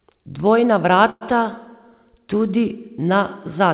Dvojna vrata tudi na